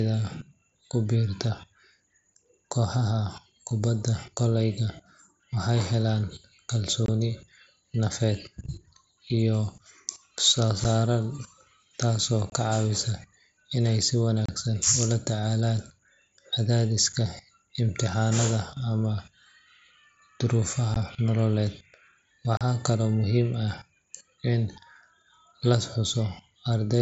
ku biirta kooxaha kubadda koleyga waxay helaan kalsooni nafeed oo sareysa, taasoo ka caawisa inay si wanaagsan ula tacaalaan cadaadiska imtixaannada ama duruufaha nololeed. Waxaa kaloo muhiim ah in la xuso in arday